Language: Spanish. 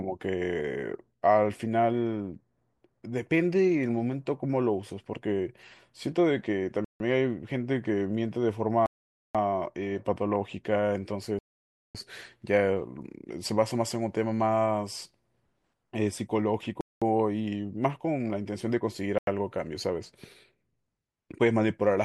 como que al final depende el momento cómo lo usas, porque siento de que también hay gente que miente de forma eh, patológica, entonces ya mm, se basa más en un tema más eh, psicológico y más con la intención de conseguir algo a cambio, ¿sabes? puedes manipular a las